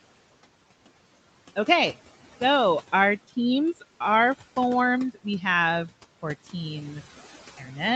Okay, so our teams are formed. We have for team Hernease,